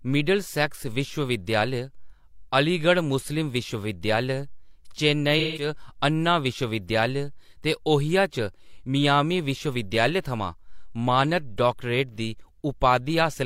Middlesex विश्वविद्यालय, अलीगढ़ मुस्लिम विश्वविद्यालय, चेन्नई अन्ना विश्वविद्यालय ते ओहियो च मियामी विश्वविद्यालय थमां मानद डाक्टरेट दी उपाधि हासल